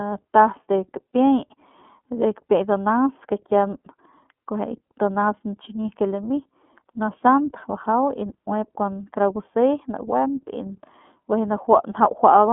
tas de kapiey de kapiey danas que kian kueje ru danas que chiñi que lami nasant bajau y nauep kara gusí y bijiy najuaudan